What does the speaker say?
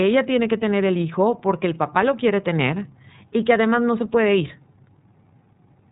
ella tiene que tener el hijo porque el papá lo quiere tener y que además no se puede ir.